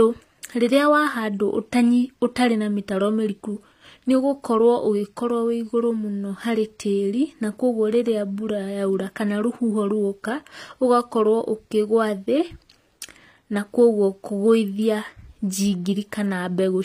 rĩrĩa wahandwo ũtarĩ na mĩtaro mĩrĩkũ nĩ ũgũkorwo ũgĩkorwo wĩ igũru mũno harĩ tarĩ na kũogwo rĩrĩa mbũra yaũra kana rũhũho rwoka rũgagĩkorwo ũkĩgũa thĩ na kũogwo kũgũithia jingiri kana mbegũ